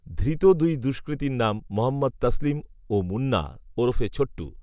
ধৃত দুই দষ্কৃতীর নাম মহম্মদ তসলিম ও মুন্না ওরফে ছোট্টু